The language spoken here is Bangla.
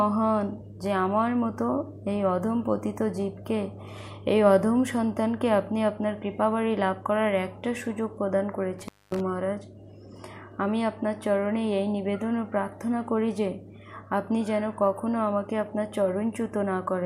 মহান যে আমার মতো এই অধম পতিত জীবকে এই অধম সন্তানকে আপনি আপনার কৃপাবাড়ি লাভ করার একটা সুযোগ প্রদান করেছেন মহারাজ আমি আপনার চরণে এই নিবেদন ও প্রার্থনা করি যে আপনি যেন কখনও আমাকে আপনার চরণচ্যুত না করেন